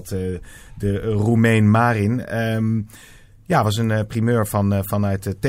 uh, de Roemeen Marin. Ehm, ja, was een eh, primeur van, uh, vanuit